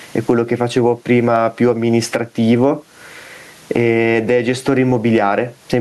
è quello che facevo prima più amministrativo ed è gestore immobiliare,